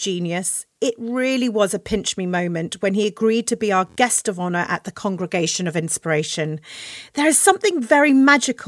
genius. It really was a pinch me moment when he agreed to be our guest of honour at the Congregation of Inspiration. There is something very magical